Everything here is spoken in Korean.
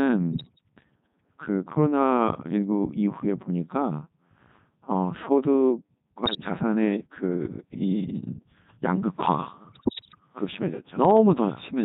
그 코로나 19 이후에 보니까 어, 소득과 이 자산의 그 이 양극화 극심해졌죠. 너무 더 아.